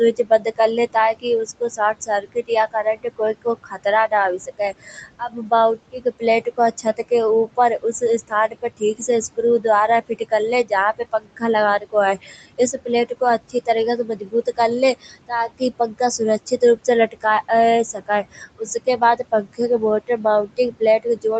स्विच बंद करले ताकि उसको शॉर्ट सर्किट या करंट को कोई को खतरा न होय सके। अब माउंटिंग प्लेट को छत के ऊपर उस स्थान पे ठीक से स्क्रू द्वारा फिट करले जहाँ पे पंखा लगान है इस प्लेट को अच्छे तरीके से मजबूत करले। ताकि पंखा सुरक्षित रूप से लटकाय जा सके। उसके बाद पंखे के मोटर माउंटिंग प्लेट को जोड़ ले